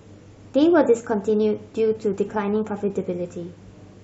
they were discontinued due to declining profitability